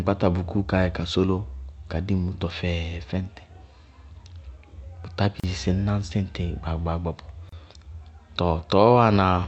kpáta bu kúúkaá yɛ ka sóló, la dí ŋ mʋtɔ fɛɛ fɛŋtɩ bʋ tá bisi sɩ ñ náñsí ŋtɩ faala ɔɔ. Tɔɔ tɔɔ wáana